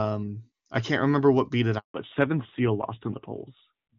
um I can't remember what beat it but Seventh Seal lost in the polls.